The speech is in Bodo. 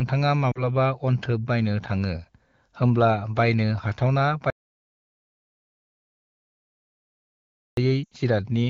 नोंथाङा माब्लाबा अनथोब बायनो थाङो होमब्ला बायनो हाथावना मोनजायै जिरादनि